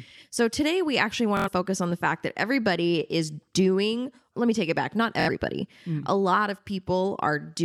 So today we actually want focus on the fact that everybody is doing, let me take it back, not everybody. Mm. A lot of people are